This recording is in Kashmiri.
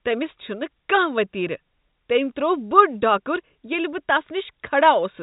تمِس چھُنہٕ کانٛہہ ؤتیرٕ۔ تمہِ ترٛوو بوٚڑ ڈاكُر ییٚلہِ بہٕ تس نِش كھڈا اوسُس۔